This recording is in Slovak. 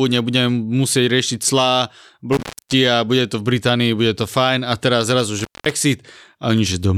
nebudeme musieť riešiť clá, blbosti a bude to v Británii, bude to fajn a teraz zrazu, Brexit a oni, že do